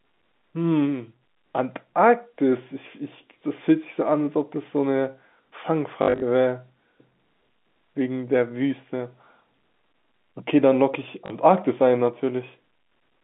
Hm, Antarktis. Ich, ich, das fühlt sich so an, als ob das so eine Fangfrage wäre, wegen der Wüste. Okay, dann locke ich Antarktis ein, natürlich.